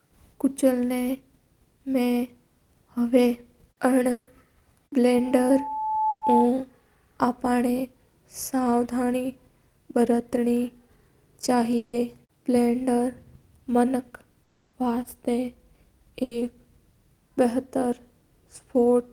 कुचेल ना मा हवा हा ब्लेंडर उ अपना सावधानी ब्रात बी पड़ा